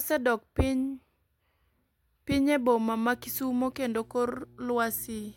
osedok pinye boma ma kisumo kendo kor lwasi